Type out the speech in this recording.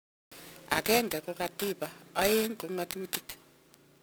Agenge ko katiba, aeg ko ngatutik